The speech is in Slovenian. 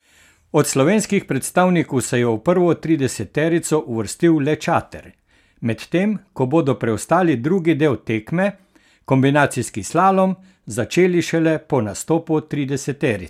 Od slovenskih predstavnikov se je v prvo trideseterico uvrstil le Čater, medtem ko bodo preostali drugi del tekme, kombinacijski slalom, začeli šele po nastopu trideseterice.